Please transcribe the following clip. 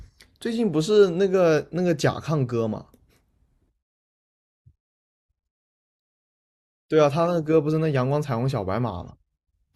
最近不是那个那个甲亢哥嘛？对啊，他那个歌不是那阳光彩虹小白马嘛？